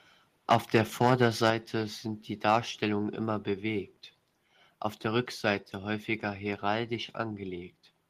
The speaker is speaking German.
Auf der Vorderseite sind die Darstellungen immer bewegt, auf der Rückseite häufiger heraldisch angelegt.